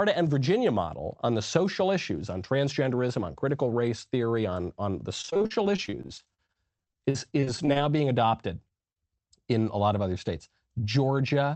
and Virginia model on the social issues, on transgenderism, on critical race theory, on, on the social issues, is, is now being adopted in a lot of other states. Georgia